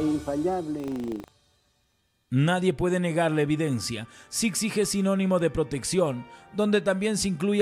infallable y... Nadie puede negar la evidencia. si es sinónimo de protección, donde también se incluye